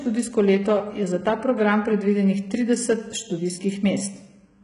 študijsko leto je za ta program predvidenih trideset študijskih mest.